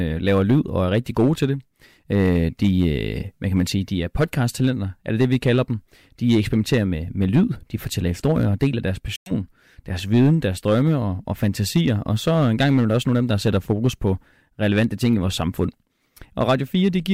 øh, laver lyd og er rigtig gode til det. de, hvad kan man sige, de er podcast-talenter, er det det, vi kalder dem. De eksperimenterer med, med lyd, de fortæller historier og deler deres passion, deres viden, deres drømme og, og fantasier. Og så en gang imellem er der også nogle af dem, der sætter fokus på relevante ting i vores samfund. Og Radio 4, de giver